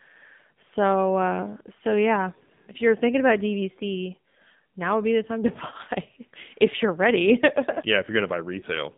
So uh so yeah, if you're thinking about DVC, now would be the time to buy if you're ready. yeah, if you're going to buy resale.